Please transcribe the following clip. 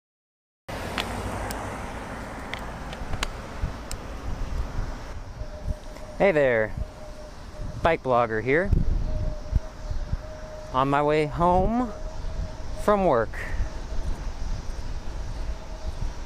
Hey there, bike blogger here. On my way home from work.